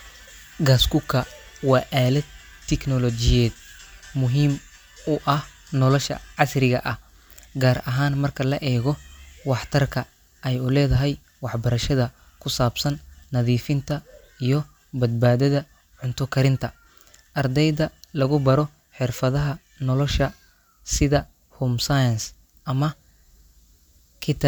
Gas cooker waa alad tecnolojiyaad muhiim u ah nolosha casriga ah gar ahan marka la ego wax tarka ee u ledhahay wax barashaada kusabsan nadhifinta iyo badbadada cunto karinta, ardeyda lagu baro xirfaadaha nolosha sitha home science ama kitty